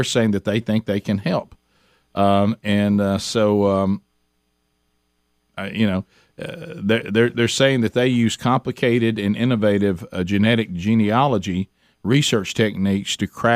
saying that they think they can help, um, and uh, so um, I, you know uh, they're, they're, they're saying that they use complicated and innovative uh, genetic genealogy research techniques to crack